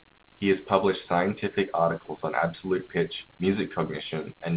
He has published scientific articles on absolute pitch, music cognition, and